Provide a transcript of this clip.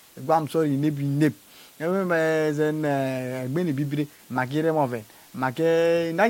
igwam sõt inep inep ewee mme ezen mnee nne igbi nni biibre mmage irem oven, mma ge eehee